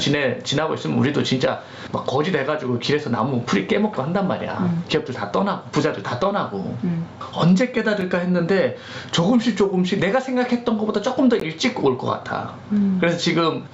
지내 지나고 있으면 우리도 진짜 막 거지 돼가지고 길에서 나무 풀이 깨먹고 한단 말이야. 음. 기업들 다 떠나고 부자들 다 떠나고 음. 언제 깨달을까 했는데 조금씩 조금씩 내가 생각했던 것보다 조금 더 일찍 올 것 같아. 음. 그래서 지금